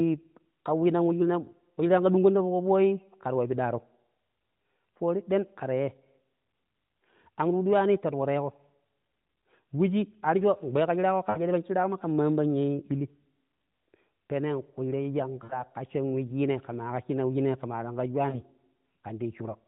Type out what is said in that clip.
kawushinan, kushira shinka ta dungkon ta fok tooyi kera wa pidaaro foori den kera yec am ti fudi yuwani ta tuƙureeƙo, wuji, arjo nkpeeƙo ar shiraaƙo kera shadi pang shiraaƙo mo ƙen maan pang ya ilii. Peneng ƙushira shi ƙccon wuciinai ƙe maa ƙaccina wuciinai ƙe maa tangƙo cwaani, ƙen di yi shuro